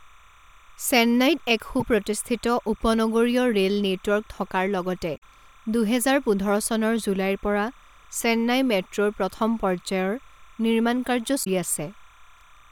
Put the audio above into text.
চেন্নাইত এক সুপ্ৰতিষ্ঠিত উপনগৰীয় ৰে'ল নেটৱৰ্ক থকাৰ লগতে দুহেজাৰ পোন্ধৰ চনৰ জুলাইৰ পৰা চেন্নাই মেট্ৰ'ৰ প্ৰথম পৰ্যায়ৰ নিৰ্মাণকাৰ্য চলি আছে।